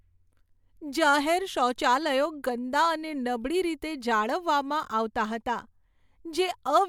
જાહેર શૌચાલયો ગંદા અને નબળી રીતે જાળવવામાં આવતા હતા, જે